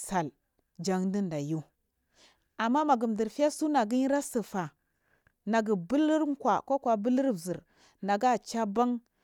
javclidaya amma nagu chifter sunagun intsifa negu bu ur kwa ko bulu zir naga chaba n